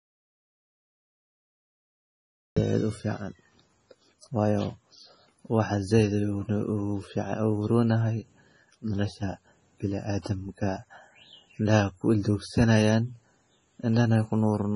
weyn ugu fiican, waayo ubaxa si weyn ayuu ugu roon yahay nolosha bini’aadamka. Indhaha ayaa ku il doogsanayaan, indahana waa ku nuur